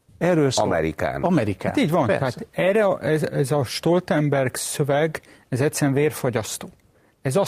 Erről szól. Amerikán. Amerikán. Hát így van. Persze. Tehát erre, ez, ez a Stoltenberg szöveg, ez egyszerűen vérfogyasztó. Ez